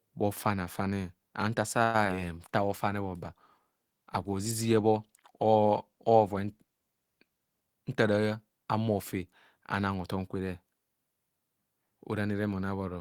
nta bhofane bho agwa ziziz bhi nta ora ovvi a humo fe anang hothom kwene.